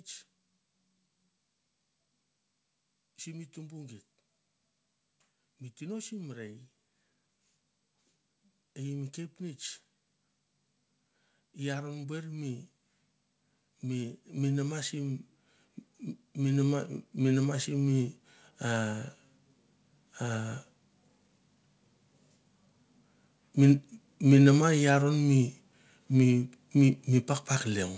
i aron ber mi mi mi nama sim, mi nama simi a a mi nama i aron mi mi mi pa pa leong.